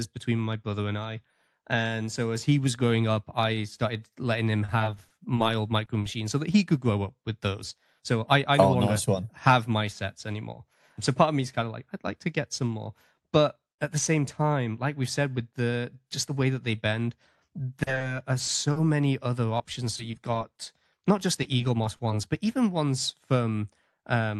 between my brother and I. And so as he was growing up, I started letting him have my old micro machines so that he could grow up with those. So I, I no oh, longer nice one. have my sets anymore. So part of me is kind of like, I'd like to get some more. But at the same time, like we've said, with the just the way that they bend, there are so many other options. So you've got not just the Eaglemoss ones, but even ones from um,